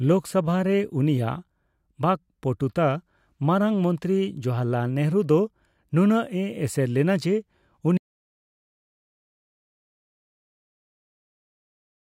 ᱞᱳᱠᱥᱚᱵᱷᱟ ᱨᱮ ᱩᱱᱤᱭᱟᱜ ᱵᱟᱠᱯᱴᱩᱛᱟ ᱢᱟᱨᱟᱝ ᱢᱚᱱᱛᱨᱤ ᱡᱚᱣᱟᱦᱚᱨᱞᱟᱞ ᱱᱮᱦᱨᱩ ᱫᱚ ᱱᱩᱱᱟᱜ ᱮ ᱮᱥᱮᱨ ᱞᱮᱱᱟ ᱡᱮ, ᱩᱱᱤᱭᱟᱜ